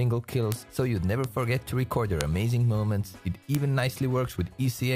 single kills so you'd never forget to record your amazing moments. It even nicely works with ESEA